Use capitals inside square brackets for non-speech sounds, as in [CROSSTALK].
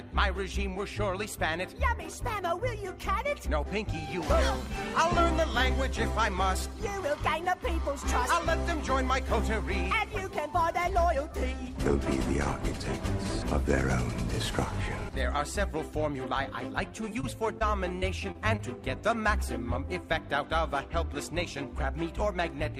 My regime will surely span it. Yummy spammer, will you can it? No, Pinky, you will. [GASPS] I'll learn the language if I must. You will gain the people's trust. I'll let them join my coterie. And you can buy their loyalty. They'll be the architects of their own destruction. There are several formulae I like to use for domination and to get the maximum effect out of a helpless nation. Crab meat or magnetic